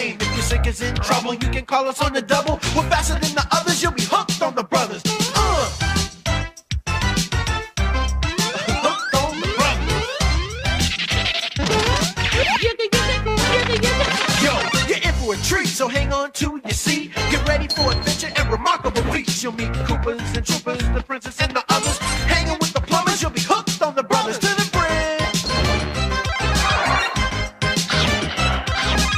fame. If your sink is in trouble, you can call us on the double. We're faster than the others, you'll be hooked on the brothers. Uh. hooked on the brothers. Yo, you're in for a treat, so hang on to your seat. Get ready for adventure and remarkable feats. You'll meet Koopas and